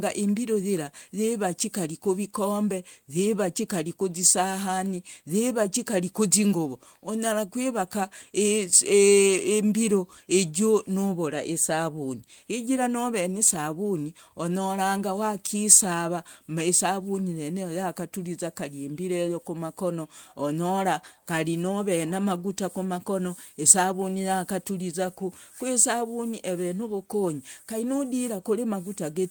imbiru yira yivachi kari kuvikombe yivachi kari kuzisahani yivachi kari kuzinguvu unyara kwivaka imbiru ijuu nuvura isavuni kijira nove nisavuni onyoranga wakisava.